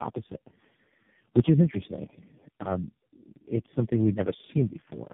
opposite, which is interesting. Um, it's something we've never seen before.